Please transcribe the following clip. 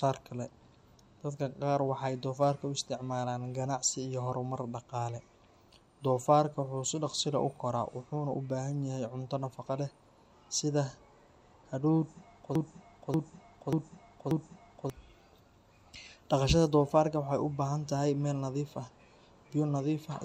kale. Dadka qaar waxay doofaarka u isticmaalaan ganacsi iyo horumar dhaqaale. Doofaarka wuu si dhakhso leh u koraa wuxuuna u baahan yahay cunto nafaqo leh sida hadhuudh, khudaar Dhaqashada doofaarka waxay u baahan tahay meel nadiif ah, biyo nadiif ah